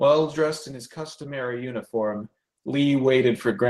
Well-dressed in his customary uniform, Lee waited for Grant